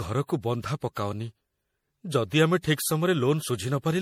ଘରକୁ ବନ୍ଧା ପକାଅନି । ଯଦି ଆମେ ଠିକ୍ ସମୟରେ ଲୋନ୍ ଶୁଝିନପାରିଲେ?